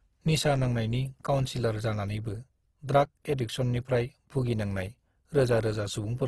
निसा नांनायनि काउनसिलर जानानैबो ड्राग एडिकसननिफ्राय भुगिनांनाय रोजा-रोजा सुबुंफोरखौ